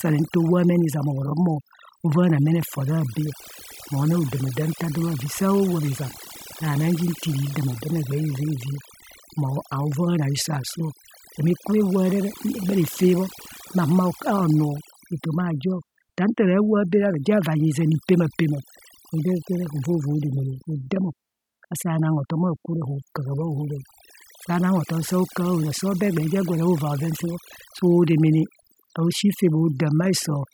nto wap mene izam obhoro mo vanaa mene fonabe o. Monang odam adam ado bhavi sao wap izam, saa nang ji nti re damadam ọ egbee evievi ọ maa vana hiso asu, ozama ekubho awap re bha refe bho, ma humo aonuọ etoma aajo ota ntara wap baa raru ajieng avanyi izen ipemapema huyeng kwa re hovovo demana ọ ho dam ọ. Asaa nang hotom akwo ne. hokaha bhaohora, saa nang hotom sao kaha bhaohora, soo baa egbee ja agwo ara aova bhoven fe bho so damano aoshi fe bho dam baiso.